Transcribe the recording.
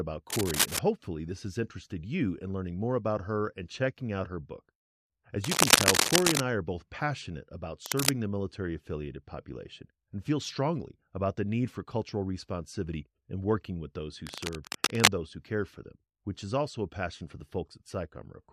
about Corie, and hopefully, this has interested you in learning more about her and checking out her book. As you can tell, Corie and I are both passionate about serving the military affiliated population and feel strongly about the need for cultural responsivity in working with those who served and those who cared for them, which is also a passion for the folks at PsychArmor, of